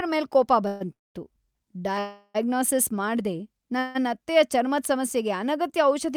ಮೇಲೆ ಕೋಪ ಬಂತು. ಡೈಗೊನಿಸಿಸ್ ಮಾಡ್ದೆ ನನ್ ಅತ್ತೆಯ ಚರ್ಮದ್ ಸಮಸ್ಯೆಗೆ ಅನಗತ್ಯ